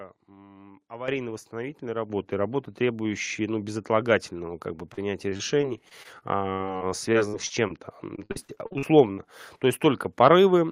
аварийно-восстановительные работы, работы, требующие ну, безотлагательного как бы, принятия решений, а, связанных с чем-то. То есть условно. То есть только порывы,